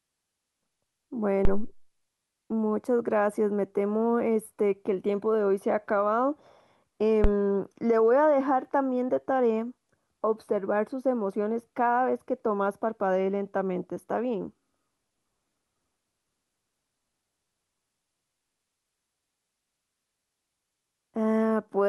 Bueno, muchas gracias. Me temo este, que el tiempo de hoy se ha acabado. Em, le voy a dejar también de tarea observar sus emociones cada vez que Tomás parpadee lentamente. ¿Está bien? Ah, puede